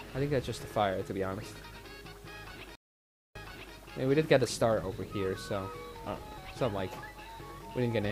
I think that's just the fire, to be honest. And we did get a star over here, so... Uh, it's like we didn't get